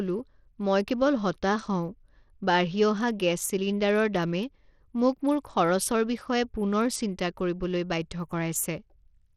খোলো, মই কেৱল হতাশ হওঁ। বাঢ়ি অহা গেছ চিলিণ্ডাৰৰ দামে মোক মোৰ খৰচৰ বিষয়ে পুনৰ চিন্তা কৰিবলৈ বাধ্য কৰাইছে।